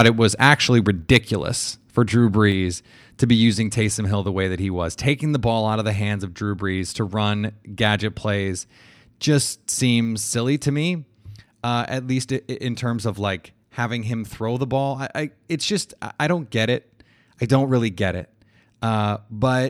it was actually ridiculous for Drew Brees to be using Taysom Hill the way that he was. Taking the ball out of the hands of Drew Brees to run gadget plays just seems silly to me, uh, at least in terms of like having him throw the ball. I, I it's just, I don't get it. I don't really get it. Uh, but